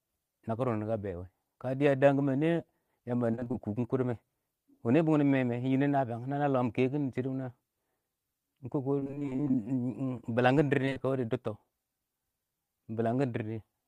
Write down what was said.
nakɪr wʊnɪ ka bɛ wɛ, ka dɪya daam kimə ɪng nɛ a?, Yamba a nɛbkɪn kʊkʊn kɔdɔmɛ, wʊnɪ bʊng nɪ mɛ mɛ, yɪn nɪ nabɪyang na na lwam kɛkɪn shɪdɔ wʊnɪ a? nɪ ehh bɪlangkɪn dɪrr nɪyɛ, dɪ dɔttɔ ɪng bɪlangkɪn dɪrr nɪyɛ.